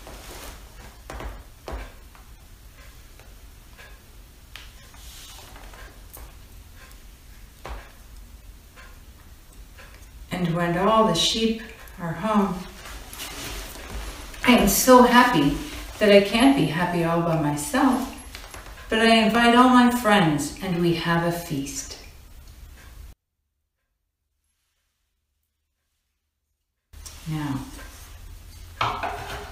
the sheep are home. I am so happy that I can't be happy all by myself, but I invite all my friends and we have a feast. Now,